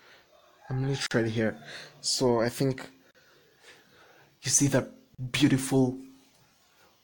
I'm literally here. So I think you see that beautiful